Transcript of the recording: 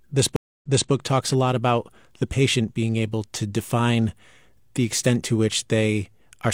this book talks a lot about the patient being able to define the extent to which they are